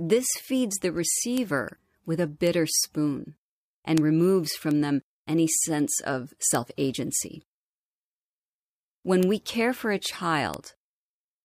This feeds the receiver with a bitter spoon and removes from them any sense of self agency. When we care for a child,